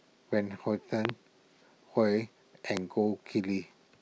Van Houten Viu and Gold Kili